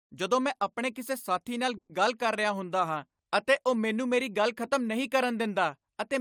ਜਦੋਂ ਮੈਂ ਆਪਣੇ ਕਿਸੇ ਸਾਥੀ ਨਾਲ ਗੱਲ ਕਰ ਰਿਹਾ ਹੁੰਦਾ ਹਾਂ ਅਤੇ ਉਹ ਮੈਨੂੰ ਮੇਰੀ ਗੱਲ ਖ਼ਤਮ ਨਹੀਂ ਕਰਨ ਦਿੰਦਾ ਅਤੇ